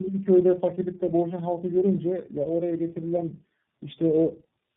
köyde fakirlikte boğuşan halkı görünce ya oraya getirilen işte o